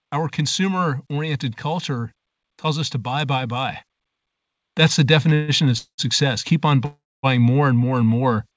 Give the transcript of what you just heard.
Our consumer oriented culture tells us to buy, buy, buy. That's the definition of success. Keep on buying more and more and more